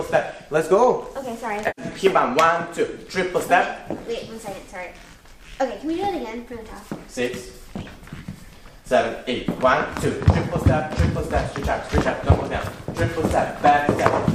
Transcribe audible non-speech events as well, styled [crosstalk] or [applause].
step. Let's go. Okay, sorry. And keep on one, two, triple step. Okay. Wait, one second, sorry. Okay, can we do it again from the top? Six, seven, eight. One, two, triple step, triple step, stretch out, stretch out, double down, triple step, back step. [gasps] oh